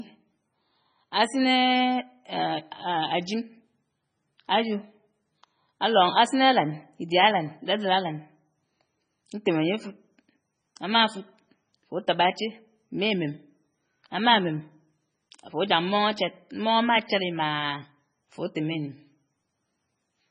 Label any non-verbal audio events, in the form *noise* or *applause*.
ásínééééé *hesitation* ájím ájò, álóñ ásín álán ídíá álán dádád álán ñtém áyéfud, ámáfud, áfo átábá áché mé ámém, ámá ámém áfòják mmóñ áchád, mmóñ ámáchád ímáááá, áfo átéménim